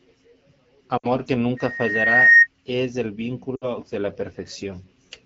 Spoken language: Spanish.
Amor que nunca fallará, es el vínculo de la perfección.